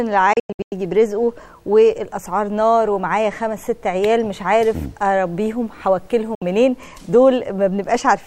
ان العيل بيجي برزقه والاسعار نار ومعايا خمس ست عيال مش عارف اربيهم هوكلهم منين دول ما بنبقاش عارفين